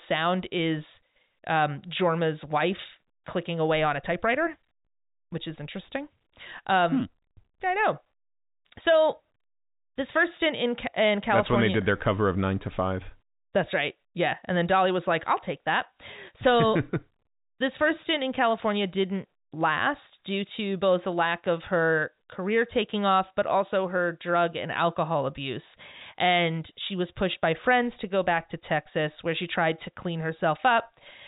sound is um, Jorma's wife clicking away on a typewriter, which is interesting. Um, hmm. I know. So this first stint in in California. That's when they did their cover of Nine to Five. That's right. Yeah, and then Dolly was like, "I'll take that." So this first stint in California didn't last due to both a lack of her career taking off, but also her drug and alcohol abuse. And she was pushed by friends to go back to Texas, where she tried to clean herself up.